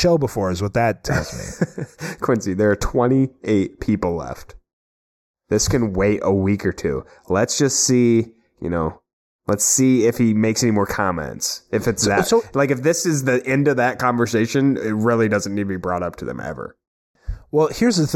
show before is what that tells me quincy there are 28 people left this can wait a week or two let's just see you know let's see if he makes any more comments if it's so, that so, like if this is the end of that conversation it really doesn't need to be brought up to them ever well here's the